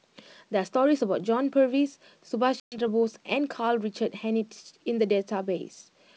there are stories about John Purvis Subhas Chandra Bose and Karl Richard Hanitsch in the database